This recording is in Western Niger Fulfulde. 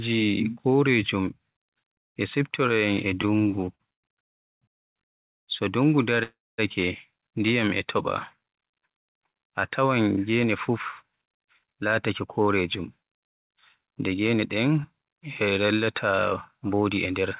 korejum e siftoroyam e dundu, so dungu daraake ndiyam e topa. A tawan gene fuf laatake korejum, ende gene ɗen a rellata mbodi e nder.